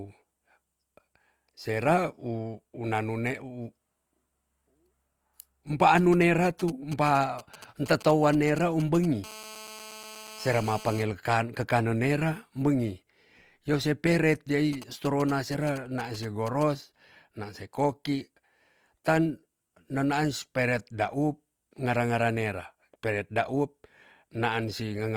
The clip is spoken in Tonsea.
sera u una nu neu umpanu nera tu umpa nteto wanera um bengi sera ma panelek kan kekane nera um bengi yo seperet yai sitorona sera naase goros nanse koki tan nenaan seperet daup ngara ngara nera peret daup naan si ngenga